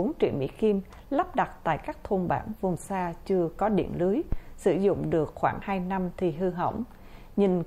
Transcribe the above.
triệu Mỹ Kim lắp đặt tại các thôn bản vùng xa chưa có điện lưới, sử dụng được khoảng 2 năm thì hư hỏng. Nhìn